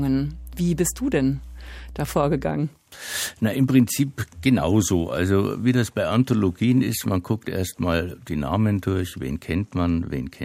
Wie bist du denn? da vorgegangen? Na, im Prinzip genauso. Also, wie das bei Anthologien ist, man guckt erstmal die Namen durch, wen kennt man, wen